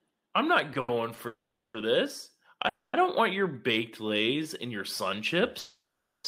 I'm not going for this. I don't want your baked lays and your sun chips.